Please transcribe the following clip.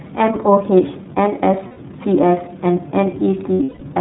M O H N S C S and N E T